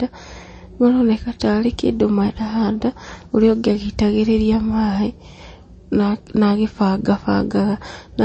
maroneka tarĩ kĩndũ marahanda, ũrĩa ũngĩ agĩitagĩrĩria maĩ na agĩbangabangaga,